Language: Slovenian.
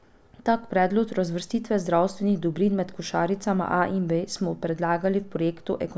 Tak predlog razvrstitve zdravstvenih dobrin med košaricama A in B smo predlagali v projektu